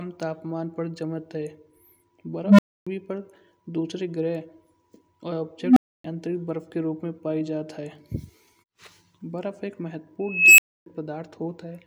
कम तापमान पर जमात है। पृथ्वी पर दूसरे ग्रह का ऑब्जेक्ट अंतरिक्ष बर्फ के रूप में पाई जात है। बर्फ एक महत्वपूर्ण गणित पदार्थ होत है।